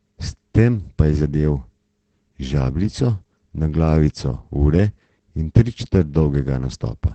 S tem pa je zadel žebljico na glavico ure in tričetrt dolgega nastopa.